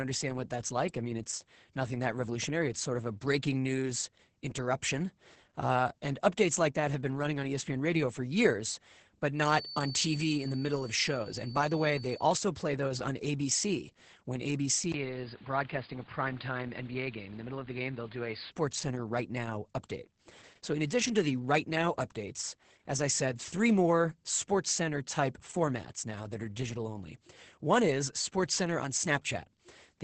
understand what that's like. I mean, it's nothing that revolutionary. It's sort of a breaking news interruption. Uh, and updates like that have been running on ESPN Radio for years, but not on TV in the middle of shows. And by the way, they also play those on ABC when ABC is broadcasting a primetime NBA game. In the middle of the game, they'll do a Sports Center Right Now update. So, in addition to the Right Now updates, as I said, three more SportsCenter type formats now that are digital only. One is SportsCenter on Snapchat.